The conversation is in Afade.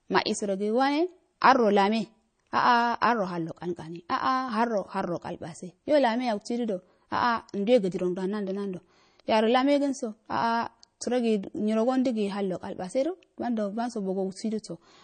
ma isaro gi wane ardo lame a a ardo hallo kalnkawi a a ardo hallokalrokowi a a ardo hallakalbase lame yabrndədo a a nduwe gidiro ndam nando nando yaro lame gənso a a sərogi nyiro gondəgi hallokal basedo duwando duwanso ubosou sidəso